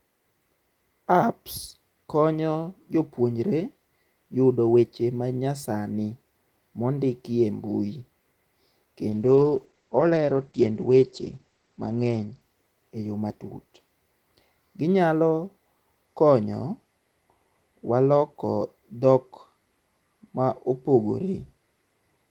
Apps konyo jopuonjre yudo weche ma nya sani mondikie mbui, kendo olero tiend weche mang'eny eyo matut. Ginyalo konyo wa loko dhok ma opogore